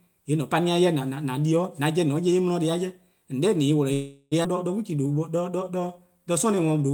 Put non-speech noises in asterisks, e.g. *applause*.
deh-a 'jeh :an di-dih-a 'di :mor :on 'ye en-' 'di deh+-a 'jeh :yee' 'da :on se-ih worlor: 'i 'do *hesitation* 'do 'sorle dlu :due'